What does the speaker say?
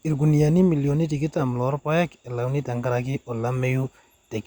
irkuniyiani imilioni tikitam loorpaek elauni te nkaraki olameyu te